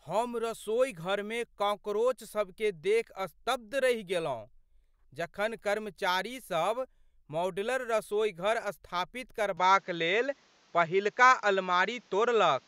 हम रसोईघरमे कॉकरोचसभकेँ देखि स्तब्ध रहि गेलहुँ जखन कर्मचारीसभ मॉड्यूलर रसोईघर स्थापित करबाक लेल पहिलका अलमारी तोड़लक।